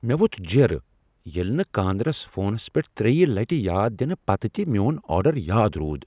مےٚ ووٚتھ جیڑٕ ییٚلہ نہٕ کاندرِس فونس پیٹھ تریِہ لٹِہ یاد دِنہ پتہٕ تِہ میون آرڈر یاد رود۔